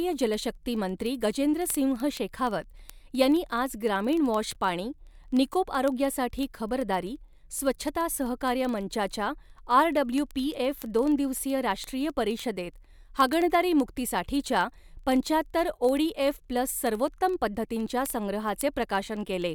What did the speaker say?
जलशक्ती मंत्री गजेंद्र सिंह शेखावत यांनी आज ग्रामीण वॉश पाणी, निकोप आरोग्यासाठी खबरदारी, स्वछता सहकार्य मंचाच्या आरडब्लूपीएफ दोन दिवसीय राष्ट्रीय परिषदेत, हागणदारी मुक्तीसाठीच्या पंचात्तर ओडीएफ प्लस सर्वोत्तम पद्धतींच्या संग्रहाचे प्रकाशन केले.